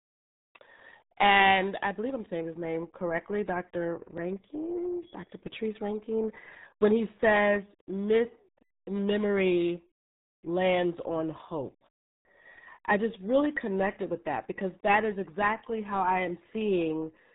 And I believe I'm saying his name correctly, Dr. Rankin, Dr. Patrice Rankin, when he says myth and memory lands on hope. I just really connected with that because that is exactly how I am seeing